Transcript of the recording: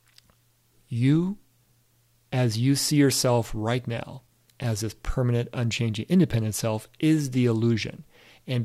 you, as you see yourself right now, as this permanent, unchanging, independent self, is the illusion. And